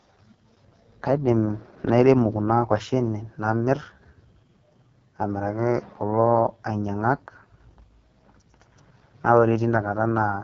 Kaidim nairemu kuna kwashen namir, amiraki kulo ainyang'ak, na ore tinakata naa